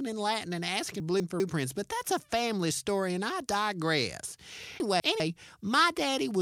in Latin and asking for blueprints. But that's a family story and I digress. Anyway, my daddy was